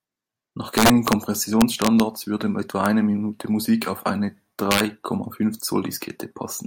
Nach gängigen Kompressionsstandards würde etwa eine Minute Musik auf eine drei Komma fünf Zoll-Diskette passen.